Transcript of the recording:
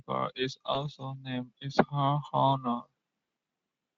is also named in his honour.